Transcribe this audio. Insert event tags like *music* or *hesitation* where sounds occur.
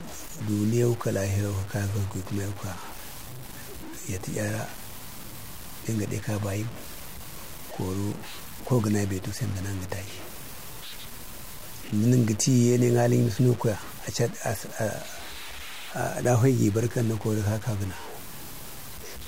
duniyau ka lahirau ka Kaka gəmewa kwaya ya təyara bəm gaɗe ka a bayəm. Koro ko gə nabetu sai əndan angətai. mdəngətəye ɗe alənyə sənu kwaya, aci *hesitation* aɗahwe gi barkan, na koro Kaka agəna